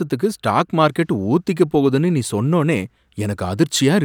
மாசத்துக்கு stock market ஊத்திக்கப் போகுதுன்னு நீ சொன்னோனே எனக்கு அதிர்ச்சியா